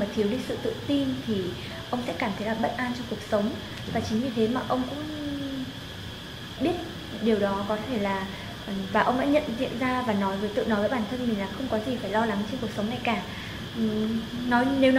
thiếu đi sự tự tin thì ông sẽ cảm thấy là bất an trong cuộc sống và chính vì thế mà ông cũng biết điều đó có thể là ừ, và ông đã nhận diện ra và nói với tự nói với bản thân mình là không có gì phải lo lắng trên cuộc sống này cả ừ, nói nếu